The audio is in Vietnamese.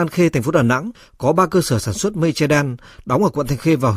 An Khê, thành phố Đà Nẵng có 3 cơ sở sản xuất mây che đan đóng ở quận Thanh Khê và huyện